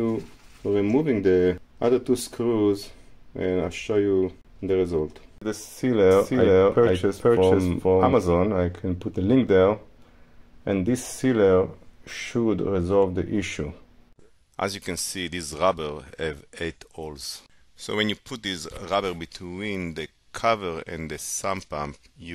removing the other two screws and I'll show you the result the sealer I purchased from Amazon I can put the link there and this sealer should resolve the issue as you can see these rubber have eight holes so when you put this rubber between the cover and the sump pump, you